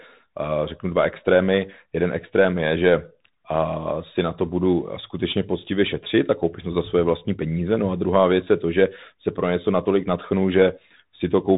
a eh, řeknu dva extrémy. Jeden extrém je, že a si na to budu skutečně poctivě šetřit a koupit to za svoje vlastní peníze. No a druhá věc je to, že se pro něco natolik natchnu, že si to